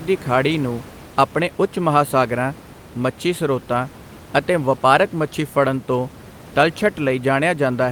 ਦੀ ਖਾੜੀ ਨੂੰ ਆਪਣੇ ਉੱਚ ਮਹਾਸਾਗਰਾਂ ਮੱਛੀ ਸਰੋਤਾਂ ਅਤੇ ਵਪਾਰਕ ਮੱਛੀ ਫੜਨ ਤੋਂ ਤਲਛਟ ਲਈ ਜਾਣਿਆ ਜਾਂਦਾ